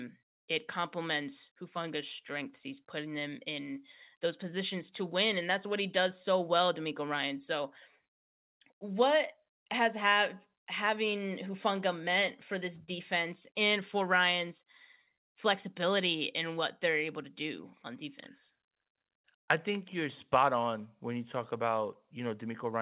It complements Hufanga's strengths. He's putting them in those positions to win, and that's what he does so well, DeMeco Ryan. So, what has have having Hufanga meant for this defense and for Ryan's flexibility in what they're able to do on defense. I think you're spot on when you talk about, you know, DeMeco